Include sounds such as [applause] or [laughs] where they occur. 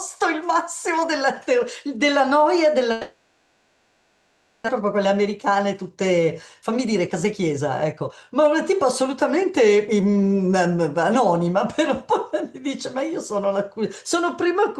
il massimo della, te- della noia e della proprio quelle americane tutte, fammi dire, case chiesa, ecco. Ma una tipo assolutamente mm, mm, anonima, [laughs] però poi mi dice, ma io sono la cugina, sono prima